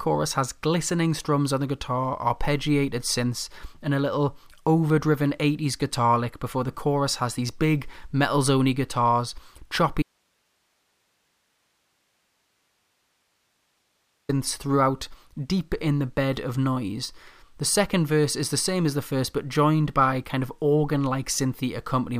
chorus has glistening strums on the guitar, arpeggiated synths, and a little overdriven 80s guitar lick before the chorus has these big metal zony guitars, choppy synths throughout, deep in the bed of noise. The second verse is the same as the first, but joined by kind of organ-like synthy accompaniment